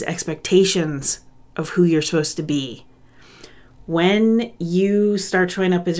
expectations of who you're supposed to be. When you start showing up as